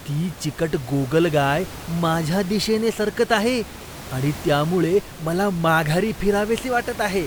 ती चिकट गोगलगाय माझ्या दिशेने सरकत आहे आणि त्यामुळे मला माघारी फिरावेसे वाटत आहे.